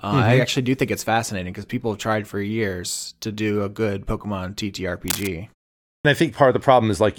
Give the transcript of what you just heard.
Uh, mm-hmm. I actually do think it's fascinating because people have tried for years to do a good Pokemon TTRPG and I think part of the problem is, like